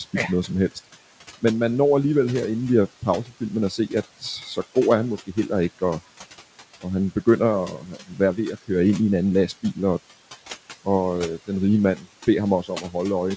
spildt ja. noget som helst. Men man når alligevel her, inden vi har pausefilmen, at se, at så god er han måske heller ikke, og, og han begynder at være ved at køre ind i en anden lastbil, og, og øh, den rige mand beder ham også om at holde øje på vejen